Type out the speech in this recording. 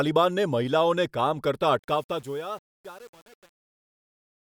તાલિબાનને મહિલાઓને કામ કરતા અટકાવતા જોયા, ત્યારે મને તેમના પ્રત્યે ખૂબ જ